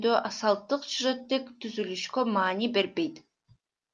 салттык сюжеттик түзүлүшкө маани бербейт.